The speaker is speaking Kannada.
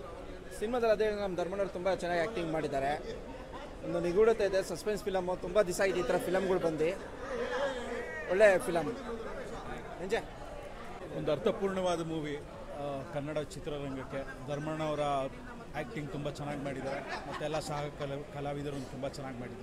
ಸಿನಿಮಾದಲ್ಲಿ ಅದೇ ನಮ್ಮ ಧರ್ಮಣ್ಣವ್ರು ತುಂಬ ಚೆನ್ನಾಗಿ ಆ್ಯಕ್ಟಿಂಗ್ ಮಾಡಿದ್ದಾರೆ ಒಂದು ನಿಗೂಢತೆ ಇದೆ ಸಸ್ಪೆನ್ಸ್ ಫಿಲಮು ತುಂಬ ದಿವಸ ಇದೆ ಈ ಥರ ಫಿಲಮ್ಗಳು ಬಂದು ಒಳ್ಳೆ ಫಿಲಮ್ ಮುಂಚೆ ಒಂದು ಅರ್ಥಪೂರ್ಣವಾದ ಮೂವಿ ಕನ್ನಡ ಚಿತ್ರರಂಗಕ್ಕೆ ಧರ್ಮಣ್ಣವರ ಆ್ಯಕ್ಟಿಂಗ್ ತುಂಬ ಚೆನ್ನಾಗಿ ಮಾಡಿದ್ದಾರೆ ಮತ್ತೆಲ್ಲ ಸಹ ಕಲ ಕಲಾವಿದರು ತುಂಬ ಚೆನ್ನಾಗಿ ಮಾಡಿದ್ದಾರೆ